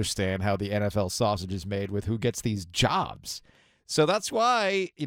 understand how the NFL sausage is made with who gets these jobs. So that's why, you